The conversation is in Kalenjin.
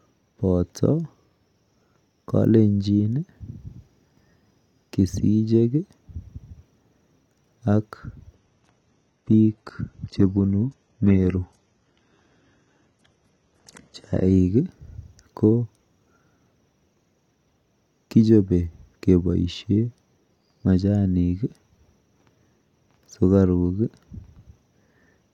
poto kalenjin, kisichek ak biik chebunu Meru. Chaik ko kichope keboishe majanik, siukaru,